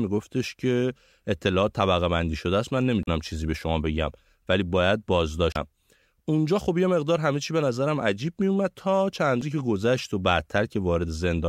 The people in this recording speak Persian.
میگفتش که اطلاعات طبقه بندی شده است من نمیتونم چیزی به شما بگم ولی باید بازداشتت اونجا خب یه مقدار همه چی به نظرم عجیب میومد تا چند روزی که گذشت و بعدتر که وارد زندان